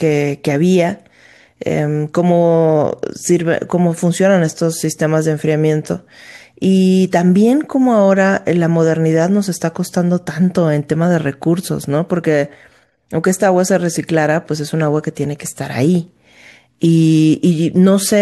que, que había, em, cómo sirve, cómo funcionan estos sistemas de enfriamiento. Y también como ahora eh, la modernidad nos está costando tanto en tema de recursos, ¿no? Porque aunque esta agua se reciclara, pues es un agua que tiene que estar ahí. Y, y no